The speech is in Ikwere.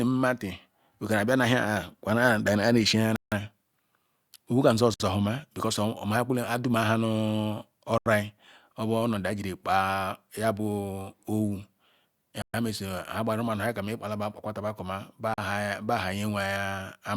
nmali wereh bia nahiaya and iyire-eji-ayira owu jo oso-homa because omahia kwelem ayidum nha nu oro-ayi obu onodu ayijiri kpa nyabu owu nyamaesu ngbayam omu-anoh kam ikpala-ba kpala-ba nke oma bahi bahi nyewei